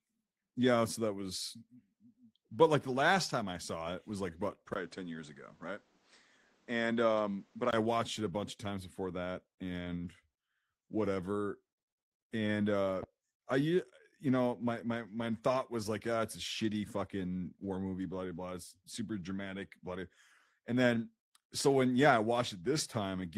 yeah, so that was, but like the last time I saw it was like about probably 10 years ago, right? And um, but I watched it a bunch of times before that, and whatever, and uh, I you know, my my my thought was like, ah, it's a shitty fucking war movie, blah blah blah. It's super dramatic, blah. blah. And then so when yeah, I watched it this time